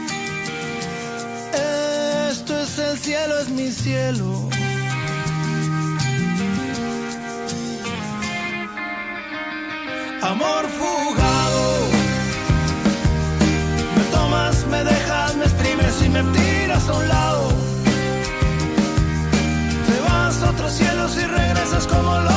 cielo es mi cielo. Amor fugado, me tomas, me dejas, me exprimes y me tiras a un lado. Te vas a otros cielos y regresas como loco.